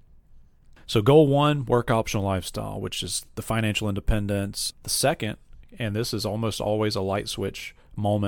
So, goal one work optional lifestyle, which is the financial independence. The second, and this is almost always a light switch moment